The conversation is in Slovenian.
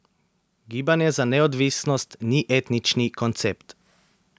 Gibanje za neodvisnost ni etnični koncept.